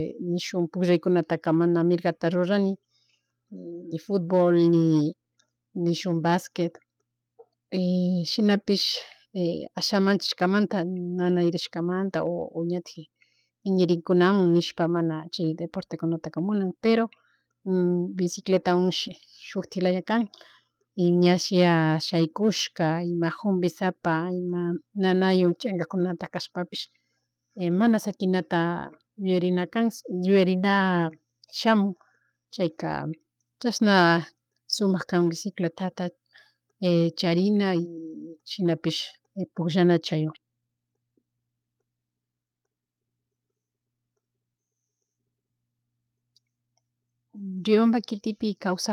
nishun pullaykunataka mana mirgata rurani, futbol, ni nishuk basteck shinapish asha manchashkamanta nanarishkamanta o natik iñirikunamun nishpa mana chi deportekunataka munan pero bicicletawan shuktik laya kan y ñashi shaykushka ima jumbe sapa ima nanawan chagakunata kashpapish mana sakinata yuyarinakan, yuyarina shamun chayka chashna sumak kan bicicltata charina y shinapish pullana chaywan. Riobamba kitipi